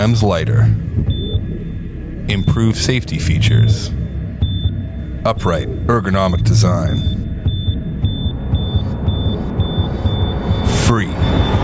lighter. Improved safety features. Upright, ergonomic design. Free.